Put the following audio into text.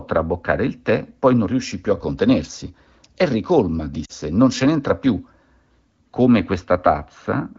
traboccare il tè, poi non riuscì più a contenersi. È ricolma, disse, non ce n'entra più. Come questa tazza,